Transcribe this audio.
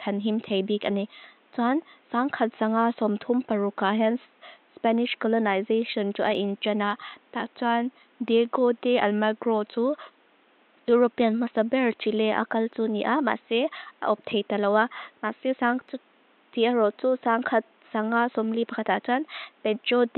txan him tebik ane. Txuan sanghat sangha somtum peruka hence Spanish colonization txua in txana. Tak txuan Diego de Almagro txua, European musulman txile akal txu ni a. Mase op teila wane. Mase sanghat sangha somlib kata txuan. Pejo